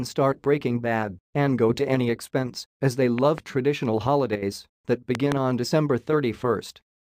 start breaking bad and go to any expense, as they love traditional holidays that begin on December 31st.